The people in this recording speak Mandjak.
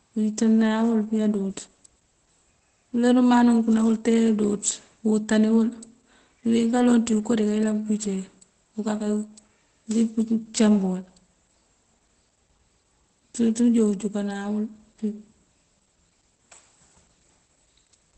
uwiţána wël piya dúuţ. Uler umaŋ nawël tee dúuţ uwëtániwël. Uwi kaloŋ neţí dikayëlan pëëwiţee. Unkaka círi pëëncamb uwul. ţul unjoon unjúnkáa naawël.